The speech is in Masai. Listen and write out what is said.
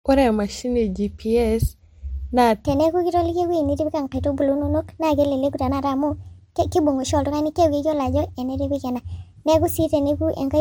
Wore emashini GPS naa teneeku kitolikio ewoji nitipika inkaitubulu inonok naa keleleku tenakata amu, kiimbung oshi oltungani keeku keyiolo ajo, ene atipika ena. Neeku sii teneeku